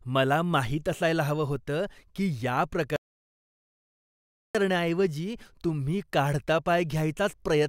मला माहीत असायला हवं होतं की या प्रकरणात करण्याऐवजी तुम्ही काढता पाय घ्यायचाच प्रयत्न